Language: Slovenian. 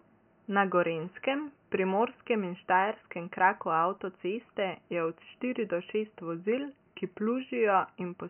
Na gorenjskem, primorskem in štajerskem kraku avtoceste je od štiri do šest vozil, ki plužijo in